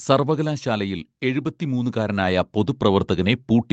സർവ്വകലാശാലയിൽ എഴുപത്തിമൂന്നുകാരനായ പൊതുപ്രവർത്തകനെ പൂട്ടി